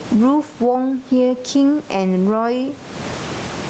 Ruth Wong Hie King and Loy